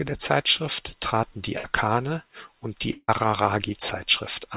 der Zeitschrift traten die Akane- und die Araragi-Zeitschrift